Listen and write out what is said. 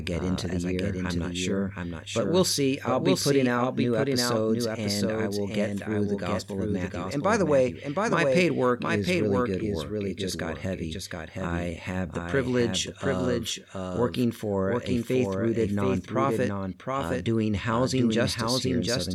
uh, as I get into the year. I'm not sure. But we'll see. I'll be putting out new episodes and I will get through the Gospel of Matthew. And by the way, my paid work is really good work. It just got heavy. I have the privilege of working for a faith rooted nonprofit uh, doing housing justice